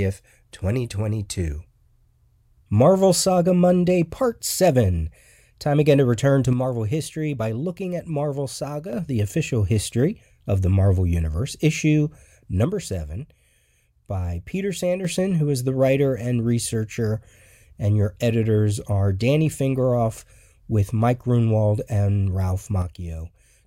2022. Marvel Saga Monday, Part 7 Time again to return to Marvel history by looking at Marvel Saga, the official history of the Marvel Universe, issue number seven by Peter Sanderson, who is the writer and researcher, and your editors are Danny Fingeroth with Mike Grunwald and Ralph Macchio.